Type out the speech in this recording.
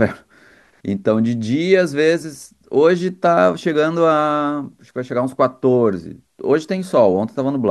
Então, de dia, às vezes, hoje tá chegando a, acho que vai chegar uns 14. Hoje tem sol, ontem tava nublado.